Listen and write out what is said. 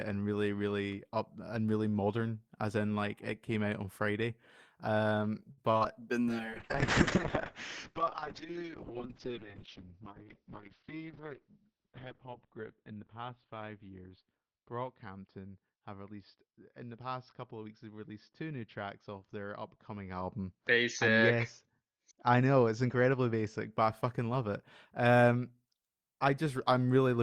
and really, really up and really modern, as in like it came out on Friday. Um, but been there. but I do want to mention my my favorite hip hop group in the past five years, Brockhampton, have released in the past couple of weeks. They've released two new tracks off their upcoming album. Basic. And yes, I know it's incredibly basic, but I fucking love it. Um, I just I'm really